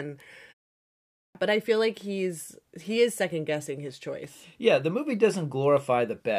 And but I feel like he's he is second guessing his choice. Yeah, the movie doesn't glorify the bet,